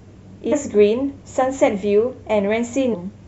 Elias Green Sunset View and Renci Home